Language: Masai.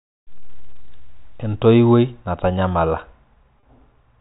Entoiwoi natanyamala.